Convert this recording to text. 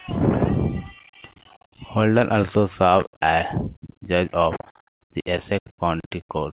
Holten also served as judge of the Essex County Court.